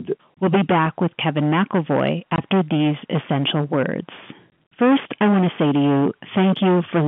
We'll be back with Kevin McIlvoy after these essential words. First, I want to say to you, thank you for